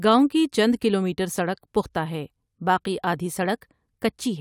گاؤں کی چند کلومیٹر سڑک پختہ ہے باقی آدھی سڑک کچی